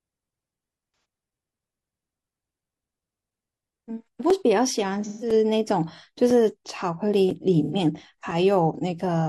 嗯，我比较喜欢吃那种，就是巧克力里面还有那个